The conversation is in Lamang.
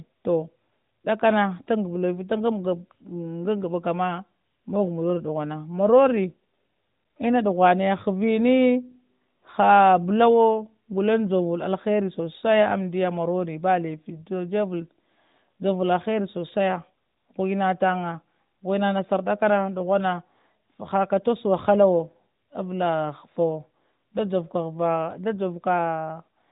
toh dakana ngaɓɓal marori vita ngangaka ma mug marori duhuna marori enna ɗuhuna ya havini ha ɓallowo gullena jovvlowo alheri sosai amɗiya marori ba laifi no jovul jovvlowo alheri sosaiya ghumatan ga ghuina nassara dakkana duhura a hakka tosowo wahalawo avalla havahawo da jovka hava da jovvka